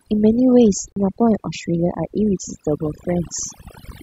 in many ways Singapore and Australia are irresistible friends